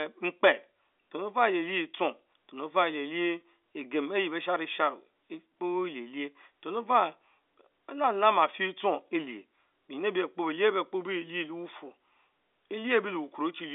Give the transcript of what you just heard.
mikpe, nten Ofals llie-lied eterong, ntem efar elielie egem eyie bree shanie-Sharie Kpo elielie, iten ofala ben lamlam afietchon elie, benyin ebie behels ebe bee lie lebafum, blieben lebufurrelien